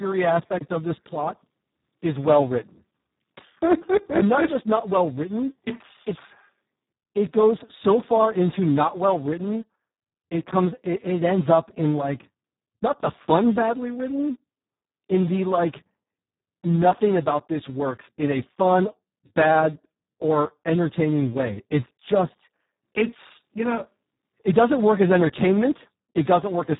aspect of this plot is well written, and not just not well written. It's it's it goes so far into not well written, it comes it, it ends up in like not the fun badly written, in the like nothing about this works in a fun, bad, or entertaining way. It's just it's you know it doesn't work as entertainment. It doesn't work as